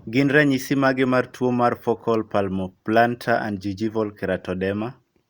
Gin ranyisi mage mar tuo mar Focal palmoplantar and gingival keratoderma?